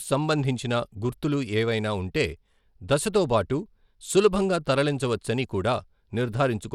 సంబంధించిన గుర్తులు ఏవైనా ఉంటే, దశతో బాటు సులభంగా తరలించవచ్చని కూడా నిర్ధారించుకోండి.